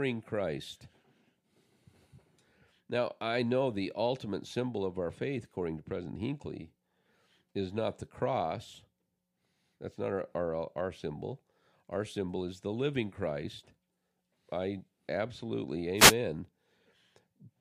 Christ now, I know the ultimate symbol of our faith, according to President Hinckley, is not the cross. That's not our, our, our symbol. Our symbol is the living Christ. I absolutely, amen.